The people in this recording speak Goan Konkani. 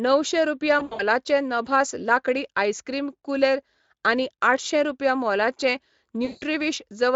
णवशे रुपया मोलाचें नभास लांकडी आइसक्रीम कुलेर आनी आठशे रुपया मोलाचें न्युट्रीविश जवस